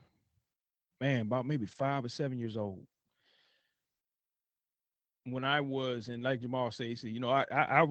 man, about maybe five or seven years old. When I was, and like Jamal says, you know, I, I, I